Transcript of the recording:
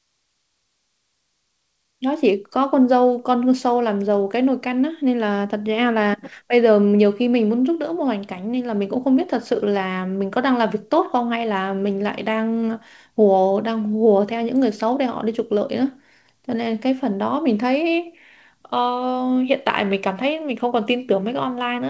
nó chỉ có con dâu con sâu làm giàu cái nồi canh á nên là thật ra là bây giờ nhiều khi mình muốn giúp đỡ một hoàn cảnh nên là mình cũng không biết thật sự là mình có đang làm việc tốt không hay là mình lại đang hùa đang hùa theo những người xấu để họ đi trục lợi nữa cho nên cái phần đó mình thấy ờ, hiện tại mình cảm thấy mình không còn tin tưởng mấy cái online nữa